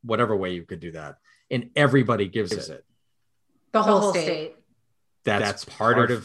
whatever way you could do that, and everybody gives it. The whole state that's part of